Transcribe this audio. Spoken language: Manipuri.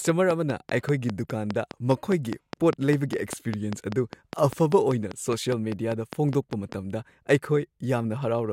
ꯀꯁꯇꯃꯔ ꯑꯃꯅ ꯑꯩꯈꯣꯏꯒꯤ ꯗꯨꯀꯥꯟꯗ ꯃꯈꯣꯏꯒꯤ ꯄꯣꯠ ꯂꯩꯕꯒꯤ ꯑꯦꯛꯁꯄꯔꯤꯌꯦꯟꯁ ꯑꯗꯨ ꯑꯐꯕ ꯑꯣꯏꯅ ꯁꯣꯁꯤꯌꯦꯜ ꯃꯦꯗꯤꯌꯥꯗ ꯐꯣꯡꯗꯣꯛꯄ ꯃꯇꯝꯗ ꯑꯩꯈꯣꯏ ꯌꯥꯝꯅ ꯍꯔꯥꯎꯔꯝꯃꯤ꯫​